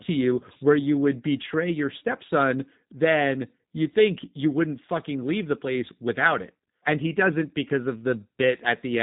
to you where you would betray your stepson, then you'd think you wouldn't fucking leave the place without it and he doesn't because of the bit at the